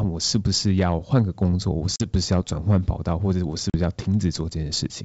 我是不是要换个工作？我是不是要转换跑道？或者我是是要停止做这件事情？